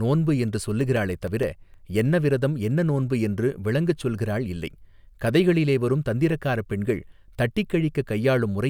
நோன்பு என்று சொல்லுகிறாளே தவிர என்ன விரதம் என்ன நோன்பு என்று விளங்கச் சொல்கிறாள் இல்லை கதைகளிலே வரும் தந்திரக்காரப் பெண்கள் தட்டிக் கழிக்கக் கையாளும்